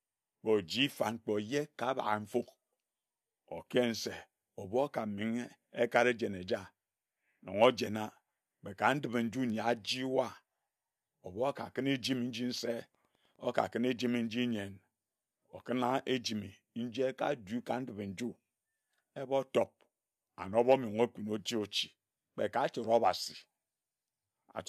kpe oji fan kpe oje ka baka mfuk okiyin se waer okamenghe ekare ejen eja nyi ojena kpe ka ndipi nju ajiwa obui okakun ejimi nji nse okakun ejimi nji nyen, okuna ejimi nji ekadu ka ndipi nju ebotop anob onor okun oji ochi kpe ka achore obasi achore